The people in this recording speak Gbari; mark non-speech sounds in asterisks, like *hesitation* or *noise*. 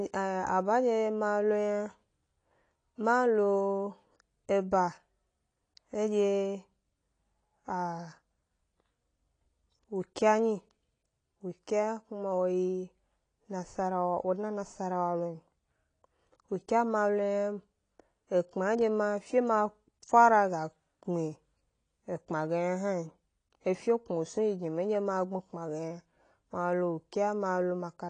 *hesitation* abandye ma lo yna, ma lo eba edye *hesitation* ukya nyi, ukya kuma wo yi nasarawa wo dna e nasarawa lo n, ukya ma lo yna ekpma ma fe ma fara ga gbmi ekpma ge yna hna n, efe kpmi snu yi yi gi mi edye ma gbmi kpma ge yna hna n, ma lo ukya ma lo makaran